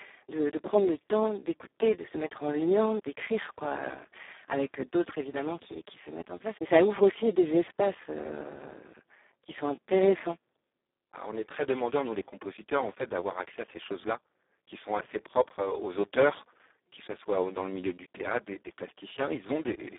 de, prendre le temps d'écouter, de se mettre en lien, d'écrire, quoi, avec d'autres évidemment qui, se mettent en place. Mais ça ouvre aussi des espaces qui sont intéressants ah, on est très demandeurs, nous les compositeurs, en fait, d'avoir accès à ces choses-là qui sont assez propres euh, aux auteurs, que ce soit dans le milieu du théâtre, des, plasticiens. Ils ont